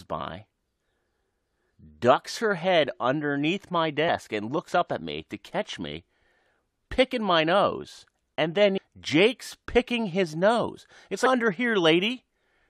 by, ducks her head underneath my desk, and looks up at me to catch me picking my nose, and then Jake's picking his nose. It's like, under here, lady?